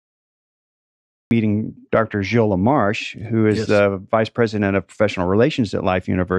meeting Dr. Gilles Lamarche, who is yes. the vice president of professional relations at Life University,